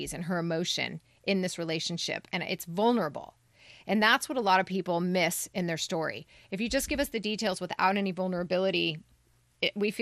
and her emotion in this relationship, and it's vulnerable. And that's what a lot of people miss in their story. If you just give us the details without any vulnerability, it, we feel